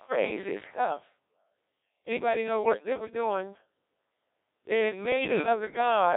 crazy stuff. Anybody know what they were doing? They had made another God